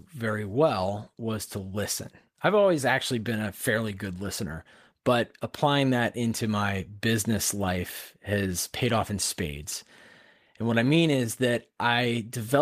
very well was to listen. I've always actually been a fairly good listener, but applying that into my business life has paid off in spades. And what I mean is that I developed